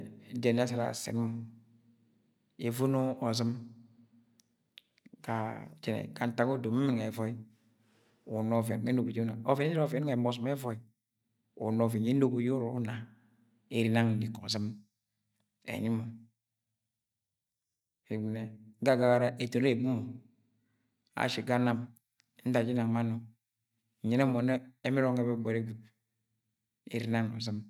jen yẹ asse ara asẹn mọ evono ozṫm ga jẹn ẹ ga ntak odo mẹ ẹmẹ ẹnọng ẹvọi una ọvẹn nwe yẹ odo unobo jẹ yẹ una ọvẹn ẹjara ọvẹn yẹ ẹma ọsọm ẹvọi una ọvẹn yẹ ẹnọbọ yẹ uru una erw nang na iko ọzṫm ẹnyi mọ nẹ eghṫno ye, ga agagara eto nẹ ebo mọ ashi ga nam nda jinang ma nọ nyẹnẹ mọ nnẹ ẹmẹn ọrọk nwẹ be gwud ere nang na ozṫm